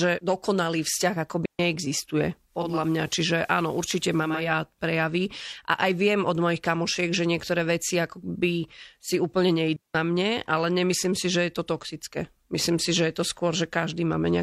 že dokonalý vzťah akoby neexistuje podľa mňa, čiže áno, určite mám aj ja prejavy a aj viem od mojich kamošiek, že niektoré veci akoby si úplne nejdú na mne, ale nemyslím si, že je to toxické. Myslím si, že je to skôr, že každý máme